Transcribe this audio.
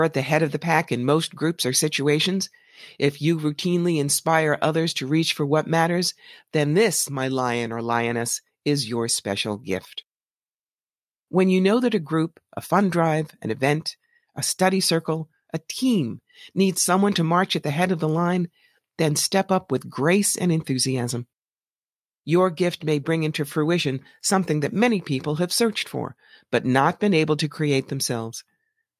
at the head of the pack in most groups or situations, if you routinely inspire others to reach for what matters, then this, my lion or lioness, is your special gift. When you know that a group, a fund drive, an event, a study circle, a team needs someone to march at the head of the line, then step up with grace and enthusiasm. Your gift may bring into fruition something that many people have searched for, but not been able to create themselves.